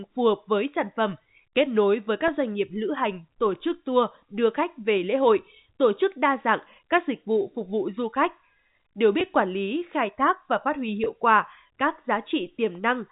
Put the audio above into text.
phù hợp với sản phẩm – kết nối với các doanh nghiệp lữ hành, tổ chức tour đưa khách về lễ hội, tổ chức đa dạng các dịch vụ phục vụ du khách, đều biết quản lý, khai thác và phát huy hiệu quả các giá trị tiềm năng,